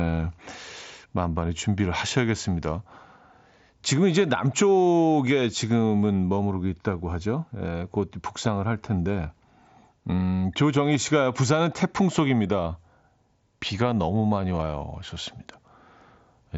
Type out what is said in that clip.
예, 만반의 준비를 하셔야겠습니다. 지금 이제 남쪽에 지금은 머무르고 있다고 하죠. 에, 예, 곧 북상을 할 텐데 음, 조정희 씨가 부산은 태풍 속입니다. 비가 너무 많이 와요. 좋습니다. 예,